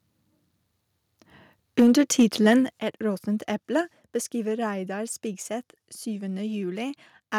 Under tittelen «Et råttent eple» beskriver Reidar Spigseth 7. juli